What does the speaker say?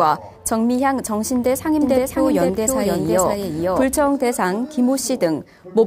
정미향 정신대 상임대표 연대사에 이어 불청 대상 김호 씨 등